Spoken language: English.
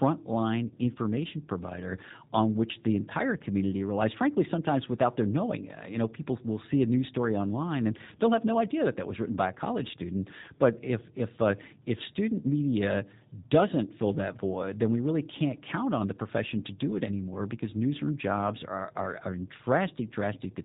frontline information information provider on which the entire community relies. Frankly, sometimes without their knowing. Uh, you know, people will see a news story online and they'll have no idea that that was written by a college student. But if if uh, if student media doesn't fill that void, then we really can't count on the profession to do it anymore because newsroom jobs are, are, are in drastic, drastic